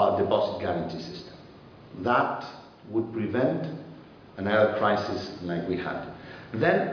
uh, deposit guarantee system. That would prevent another crisis like we had. Then,